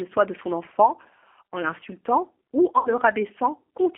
soi de son enfant, en l'insultant ou en le rabaissant